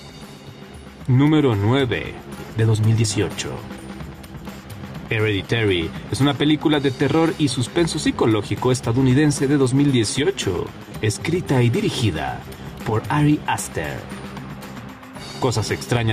Número 9. de 2018. Hereditary es una película de terror y suspenso psicológico estadounidense de 2018, escrita y dirigida por Ari Aster Cosas extrañas